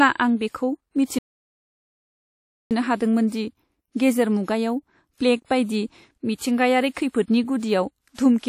आं बेखौ मिथिनो हादोंमोन दि गेजेर मुगायाव प्लेग बायदि मिथिंगायारि खैफोदनि गुदियाव धुमकेतु